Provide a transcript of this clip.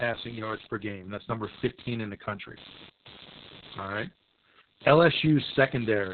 passing yards per game. That's number 15 in the country. All right. LSU's secondary.